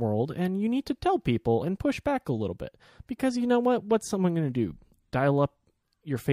world and you need to tell people and push back a little bit because you know what? What's someone going to do? Dial up your